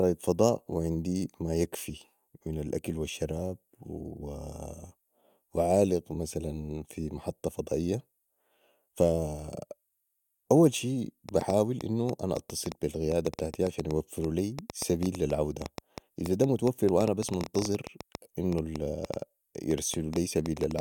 رائد فضاء وعندي مايكفي من الاكل والشراب وعالق مثلاً في محطة فضائية ف اول شي بحاول انو أنا اتصل بي القيادة بتاعتي عشان يوفرو لي سبيل للعوده إذا ده متوفر وأنا بس منتظر انو يوفرو لي سبيل